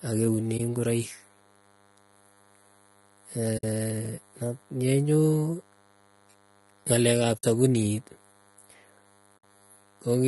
ak keunee ngoroik ng'enyo ng'alek ap sapunit. Ko